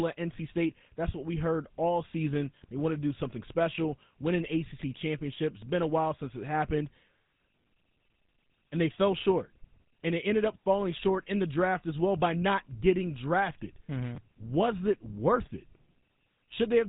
at NC State. That's what we heard all season. They wanted to do something special, win an ACC championship. It's been a while since it happened. And they fell short. And they ended up falling short in the draft as well by not getting drafted. Mm-hmm. Was it worth it? Should they have